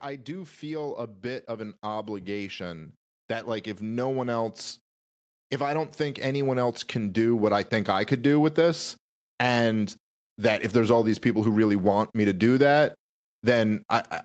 I do feel a bit of an obligation that like if no one else if I don't think anyone else can do what I think I could do with this and that if there's all these people who really want me to do that, then I,